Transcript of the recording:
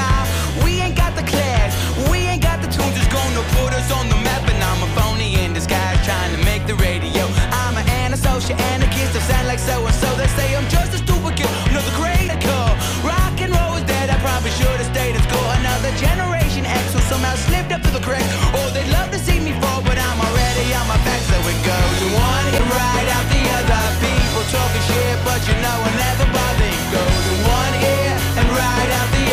style, we ain't got the class, we ain't got the tunes that's gonna put us on the map. And I'm a phony in disguise trying to make the radio. I'm an antisocial anarchist, I sound like so and so. They say I'm just a stupid kid, another crazy radical. Rock and roll is dead, I probably should have stayed in school. Another generation X who somehow slipped up to the cracks.